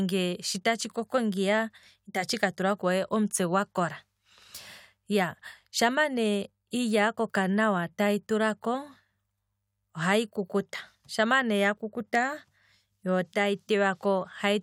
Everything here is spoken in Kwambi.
nenge shi tasthi koko ngiya, itatshi ka tulako we omutse gwakola, shama ne iilya ya koka nawa tayi tulako. ohayi kukuta, shama ne ya kukuta yo otayi teywako, ohayi